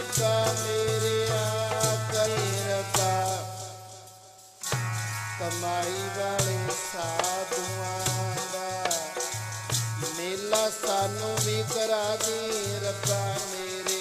ਰੱਬਾ ਮੇਰਿਆ ਕਰਾ ਦੇ ਰੱਬਾ ਕਮਾਈ ਵਾਲੇ ਸਾਧੂਆਂ ਦਾ ਮੇਲਾ ਸਾਨੂੰ ਵੀ ਕਰਾ ਦੇ ਰੱਬਾ